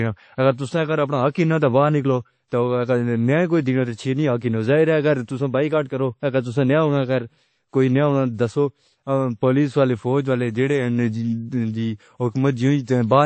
تھا کہ اگر آپ نے اپنا حق نہ دبا نکلوا تو نہ کوئی دن تھے نہ ہم زیدہ گر دیسو بائیکاٹ کرو۔ اگر آپ نے کہا کہ کوئی نیا ہونا دسو اور پولیس والے فوج والے جی حکومت جیسی ہے۔ باہر